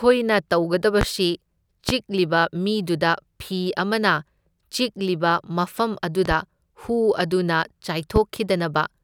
ꯑꯩꯈꯣꯏꯅ ꯇꯧꯒꯗꯕꯁꯤ ꯆꯤꯛꯂꯤꯕ ꯃꯤꯗꯨꯗ ꯐꯤ ꯑꯃꯅ ꯆꯤꯛꯂꯤꯕ ꯃꯐꯝ ꯑꯗꯨꯗ ꯍꯨ ꯑꯗꯨꯅ ꯆꯥꯏꯊꯣꯛꯈꯤꯗꯅꯕ